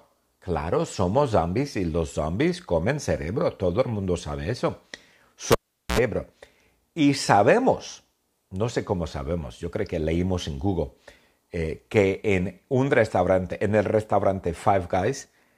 Claro, somos zombies y los zombies comen cerebro. Todo el mundo sabe eso. Solo cerebro. Y sabemos no sé cómo sabemos, yo creo que leímos en Google, eh, que en un restaurante, en el restaurante Five Guys,